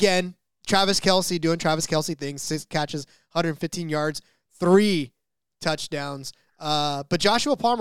again, Travis Kelce doing Travis Kelce things, six catches, 115 yards, three touchdowns. Uh, but Joshua Palmer,